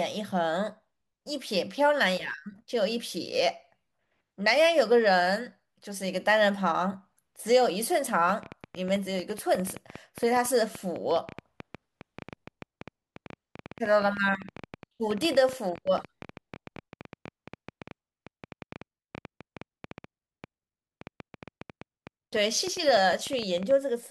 一横，一撇飘南阳，就有一撇。南阳有个人，就是一个单人旁，只有一寸长，里面只有一个寸字，所以它是府，看到了吗？府地的府，对，细细的去研究这个词